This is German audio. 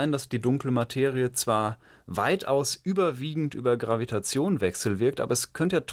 sein, dass die dunkle Materie zwar weitaus überwiegend über Gravitation wechselwirkt, aber es könnte ja